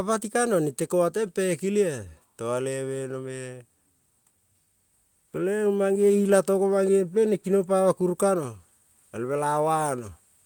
pati ka-no nete koma te pe kele-a toaleve no-me, peleng mange ilatogo mangeong pelengne kinong paima kurung ka-no el mela vano,